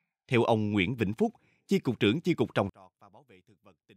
Theo ông Nguyễn Vĩnh Phúc, chi cục trưởng chi cục trồng trọt và bảo vệ thực vật tỉnh